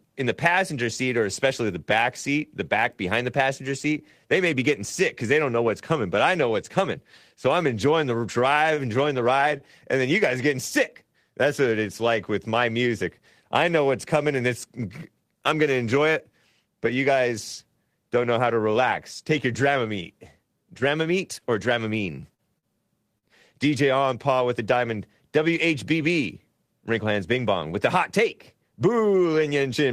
in the passenger seat or especially the back seat, the back behind the passenger seat, they may be getting sick because they don't know what's coming, but I know what's coming. So I'm enjoying the drive, enjoying the ride, and then you guys getting sick. That's what it's like with my music. I know what's coming and it's I'm going to enjoy it, but you guys don't know how to relax. Take your Dramamine. Dramamine or Dramamine. DJ Onpa with the diamond WHBB. Wrinkle Hands Bing Bong with the hot take. Boo, Lin Yen Chin,